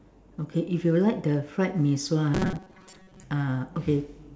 okay if you like the fried mee-sua ha uh okay